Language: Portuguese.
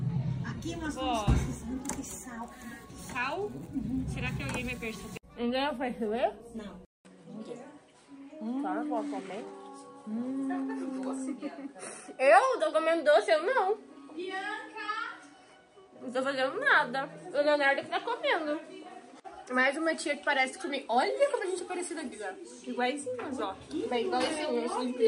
aqui nós Ó. estamos precisando de sal. Sal? Uhum. Será que alguém me perceber? Ninguém vai Não. Ninguém. Hum. Tá, vou comer. Você tá comendo doce, Bianca? Eu? Tô comendo doce? Eu não. Bianca! Não tô fazendo nada. O Leonardo que tá comendo. Mais uma tia que parece comigo. Olha como a gente é parecida aqui, ó. ó. Bem, igualzinho. podia